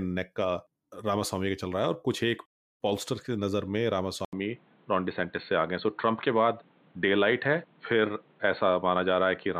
and neck का रामास्वामी का चल रहा है और कुछ एक पॉलस्टर की नज़र में रामास्वामी रॉन डिसेंटिस से आगे सो ट्रंप के बाद डे लाइट है फिर ऐसा माना जा रहा है कि